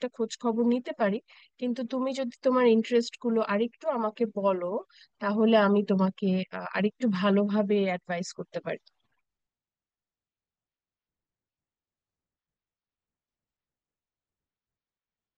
খোঁজ খবর নিতে পারি কিন্তু তুমি যদি তোমার ইন্টারেস্ট গুলো আরেকটু আমাকে বলো তাহলে আমি তোমাকে আহ, আরেকটু ভালোভাবে অ্যাডভাইস করতে পারি